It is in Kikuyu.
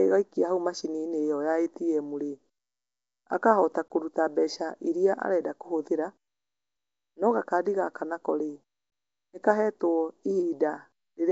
agagĩgaikia hau macini-inĩ ĩyo ya ATM rĩ, akahota kũruta mbeca iria arenda kũhũthĩra, no gakandi gaka nako rĩ, nĩ kahetwo ihinda rĩrĩa